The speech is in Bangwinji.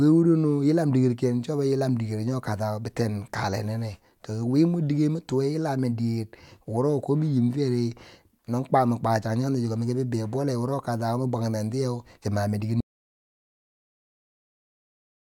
bwe wu rendo yilam dikero kencho bou yilam dikero nyo kaba bitin kale nene, to wi mor dike mi tu we yila men ki dike woro ko min nyim feri, man kwa min kwa chang chang tichi ko miki, bibei balle wuro kasa min bantentiyeu, chi mamen dike